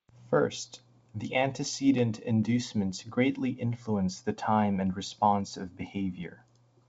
First, the antecedent inducements greatly influence the time and response of behavior.